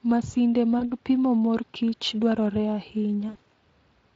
Masinde mag pimo mor kich dwarore ahinya.